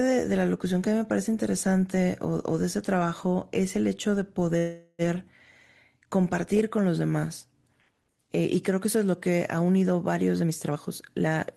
de, de la locución que me parece interesante o o de ese trabajo es el hecho de poder compartir con los demás. Eh, y creo que eso es lo que ha unido varios de mis trabajos, la,